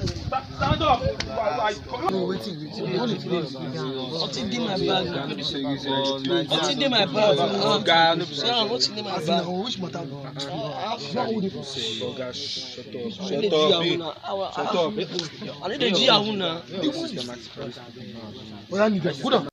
know wetin you do all the place ọtí dé my bag ọtí dé my bag ọtí dé my bag which matter no ọgá shut up shut up i no dey jiyahoo na oya nigga good on.